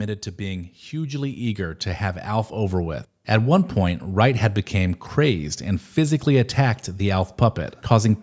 to being hugely eager to have Alf over with. At one point, Wright had become crazed and physically attacked the Alf puppet, causing